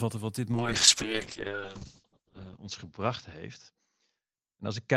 wat dit mooie gesprek eh, eh, ons gebracht heeft. En als ik